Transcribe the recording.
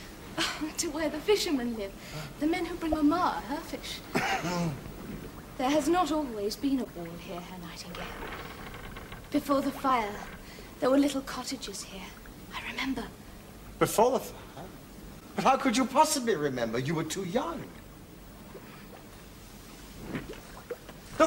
Uh, to where the fishermen live. The men who bring Mamma her fish. there has not always been a wall here, Herr Nightingale. Before the fire, there were little cottages here. I remember. Before the fire? But how could you possibly remember? You were too young. No,